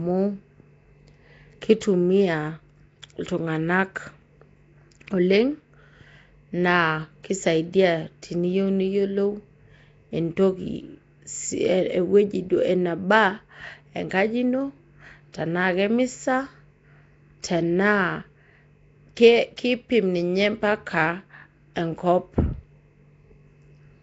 amu, kitumia iltung'anak oleng, naa kisaidia tiniyieu niyiolou entoki ewueji eneba enkaji ino, tenaa kemisa, tenaa kipim ninye mpaka enkop.